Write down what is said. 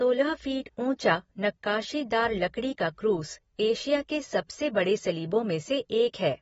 सोलह फीट ऊँचा नक्काशीदार लकड़ी का क्रूस एशिया के सबसे बड़े सलीबों में से एक है।